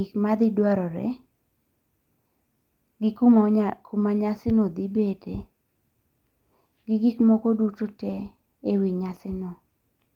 gik madhi dwarore gikuma nyasi no dhi bete gi gik moko duto te e wi nyasi no.